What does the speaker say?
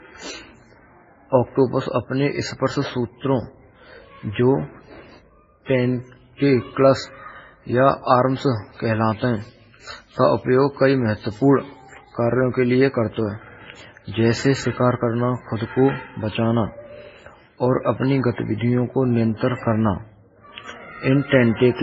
Octopus apne sparsh sutro jo tantaclus ya arms kehlat hay. Ka upyog kai mattvpurn karyon kai liyai kart hai. Jaisai shikar karno, khud ko bachaana aur apane gatividhi ko nirantar karana. In tantaclus